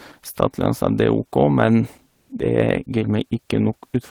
Statlig ansatt, det er OK, men det gir meg ikke nok